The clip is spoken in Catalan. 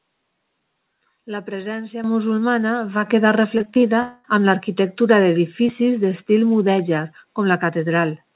La presència musulmana va quedar reflectida amb l'arquitectura d'edificis d'estil mudèjar, com la catedral.